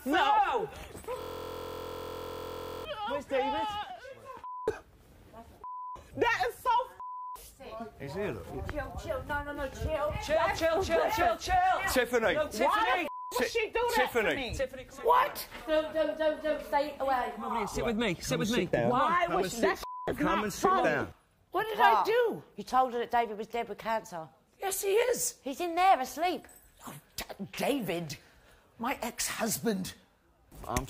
No. Where's David? Where's David? That is so He's here, look. Chill, chill. No, no, no, chill. Chill, chill, chill, chill, chill. Tiffany. No, Tiffany she do Tiffany. to me? What? Don't, don't, don't, don't stay away. Come over sit with me, sit with me. Why was that? Come and sit down. What did I do? You told her that David was dead with cancer. Yes, he is. He's in there asleep. Oh, David, my ex-husband. I'm